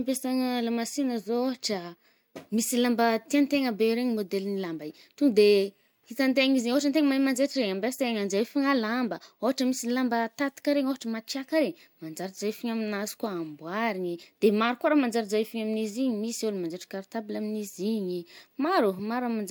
fampiasagna lamasigna zao, ôhatra misy lamba tiàntegna be regny môdel’ny lamba i,to de itantegna izy e, ôhatra antegna mahe manjetra zay, ampiasaigna anjefôgna lamba. Ôhatra misy lamba tatka regny, ôhatra matriàka regny, manjary jefogna aminazy koà, amboàrigny i,de maro koà raha manjary jaifogno aminazy igny, misy olo mandraitra cartable amin’izy igny ih, maro, maro raha manjary